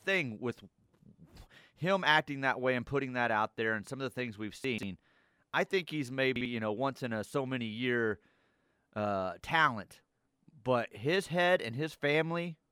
thing with him acting that way and putting that out there, and some of the things we've seen. I think he's maybe you know once in a so many year uh, talent, but his head and his family,